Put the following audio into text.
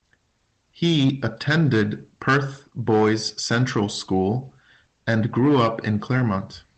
He attended Perth Boys Central School and grew up in Claremont.